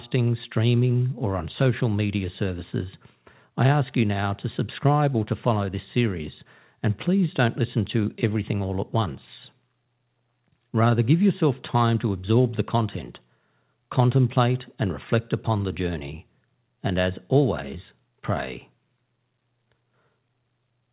streaming, or on social media services, I ask you now to subscribe or to follow this series, and please don't listen to everything all at once. Rather, give yourself time to absorb the content, contemplate and reflect upon the journey, and as always, pray.